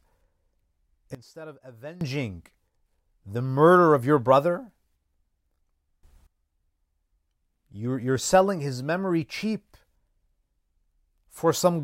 instead of avenging the murder of your brother. You're, you're selling his memory cheap for some